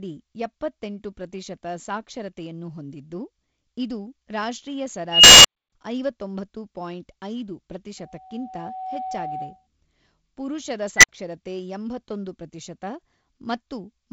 ಎಪ್ಪತ್ತೆಂಟು ಪ್ರತಿಶತ ಸಾಕ್ಷರತೆಯನ್ನು ಹೊಂದಿದ್ದು, ಇದು ರಾಷ್ಟ್ರೀಯ ಸರಾಸರಿ ಐವತ್ತೊಂಬತ್ತು ಪಾಯಿಂಟ್ ಐದು ಪ್ರತಿಶತ ಪ್ರತಿಶತಕ್ಕಿಂತ ಹೆಚ್ಚಾಗಿದೆ; ಪುರುಷರ ಸಾಕ್ಷರತೆ ಎಂಬತ್ತೊಂದು ಪ್ರತಿಶತ ಮತ್ತು